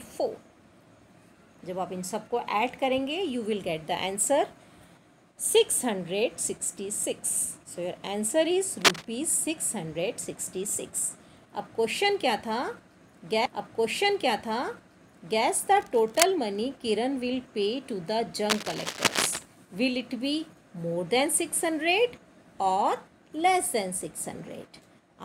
जब आप इन सबको ऐड करेंगे you will get the answer six hundred sixty six so your answer is rupees six hundred sixty six अब question क्या था guess the total money Kiran will pay to the junk collectors will it be more than six hundred और less than six hundred